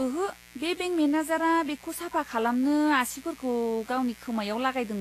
ओहो, बे बेंक मेनेजारआ बेखौ साफा खालामनो आसिफोरखौ गावनि खोमायाव लागायदोंमोन।